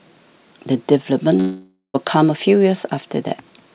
the development come a few years after that